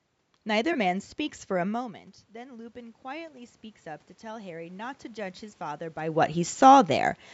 Neither man speaks for a moment, then Lupin quietly speaks up to tell Harry not to judge his father by what he saw there,